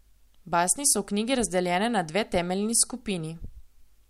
Basni so v knjigi razdeljene na dve temeljni skupini.